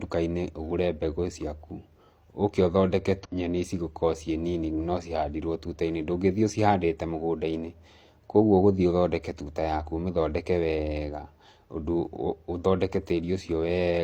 nduka-inĩ, ũgũre mbegũ ciaku, ũke ũthondeke nyeni cĩgũkorwo ciĩ nini no cihandirwo tuta-inĩ, ndũngĩthiĩ ũhandĩte mũgũnda-inĩ. Koguo ũgũthiĩ ũthondeke tuta yaku, ũmĩthondeke wega ũndũ, ũthondeke tĩri ũcio wega